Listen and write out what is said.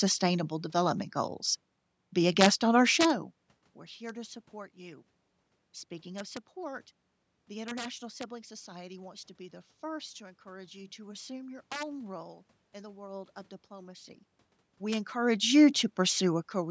sustainable development goals. Be a guest on our show. We're here to support you. Speaking of support, the International Sibling Society wants to be the first to encourage you to assume your own role in the world of diplomacy. We encourage you to pursue a career